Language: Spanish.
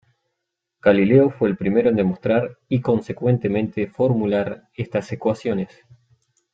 Galileo fue el primero en demostrar y consecuentemente formular estas ecuaciones.